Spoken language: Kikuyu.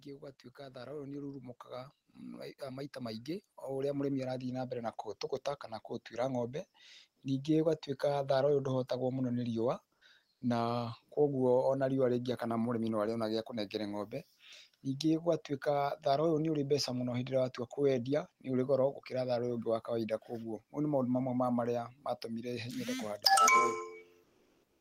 gũgatuĩka thara ũyũ nĩũrurumũkaga maith, maita maingĩ, oũrĩa mũrĩmi arathiĩ nambere na kũũtũgũta, kana kũũtuĩra ng'ombe, ningĩ ũgatuĩka thara ũyũ ndũhotagũo mũno nĩ riũa, naa kuoguo ona riũa rĩngĩakana mũrĩmi noarĩona gĩa kunengera ng'ombe, ningĩ gũgatuĩka thara ũyũ nĩũrĩ mbeca mũno hĩndĩrĩa watua kũwendia, nĩũrĩ goro gũkĩra thara ũrĩa ũngĩ wa kawaida kuoguo, mau nĩmo mamwe ma maũndũ marĩa, matũmire nyende kũhanda thara ũyũ.